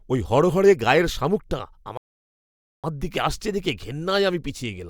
ওই হড়হড়ে গায়ের শামুকটা আমার দিকে আসছে দেখে ঘেন্নায় আমি পিছিয়ে গেলাম!